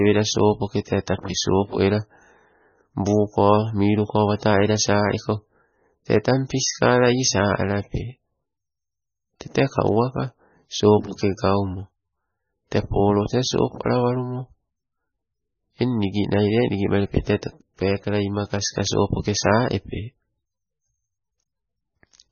wela sopoke, te tape sopoke sopo ele, buuko miluko wata ela sa eko te tang piskala ii sa alape. Tete ka uwaka sopoke gaumo polo te sopo alawalumo. Eng niginai lea nigimalipe, te taba pekala imakaska sopoke saepe,